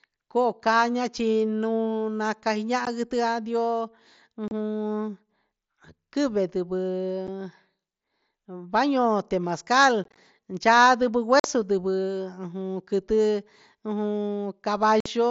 Joo caa a chi un na cahin ahan iyoo ujun quɨvɨ ta ve bao temazcal cha tu hueso quiti ujun caballo